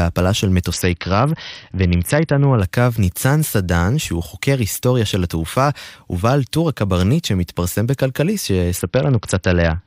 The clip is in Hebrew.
בהעפלה של מטוסי קרב, ונמצא איתנו על הקו ניצן סדן, שהוא חוקר היסטוריה של התעופה, ובעל טור הקברניט שמתפרסם בכלכליסט, שיספר לנו קצת עליה.